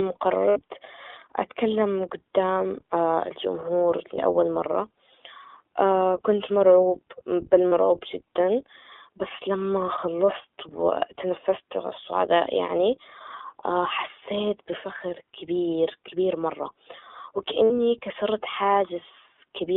قررت أتكلم قدام الجمهور لأول مرة, كنت مرعوب, بل مرعوب جداً, بس لما خلصت وتنفست الصعداء يعني, حسيت بفخر كبير, كبير مرة, وكأني كسرت حاجز كبير